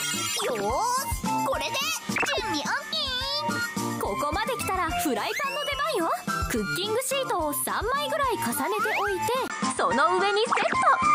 これで準備 OK ここまで来たらフライパンの出番よクッキングシートを3枚ぐらい重ねておいてその上にセッ